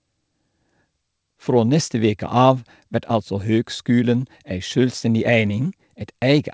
Frå neste veke av vert altså høgskulen ei sjølvstendig eining, eit eige